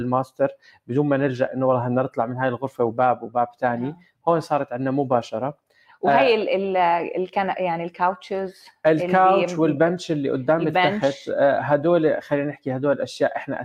الماستر بدون ما نلجا انه والله نطلع من هاي الغرفه وباب وباب ثاني آه. هون صارت عندنا مباشره وهي آه ال الـ يعني الكاوتشز الكاوتش والبنش اللي قدام تحت آه، هدول خلينا نحكي هدول اشياء احنا